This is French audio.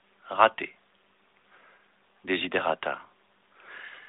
rater. Desiderata.